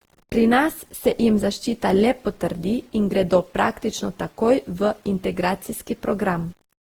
Pri nas se jim zaščita le potrdi in gredo praktično takoj v integracijski program.